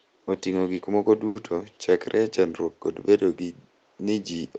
Oting’o gik moko duto chakre e chandruok kod bedo ni ji